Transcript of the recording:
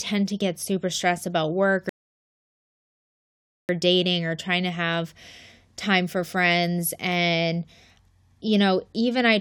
tend to get super stressed about work or dating or trying to have time for friends. And, you know, even I